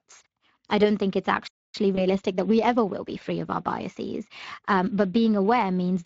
I don't think it's actually realistic that we ever will be free of our biases. Um, but being aware means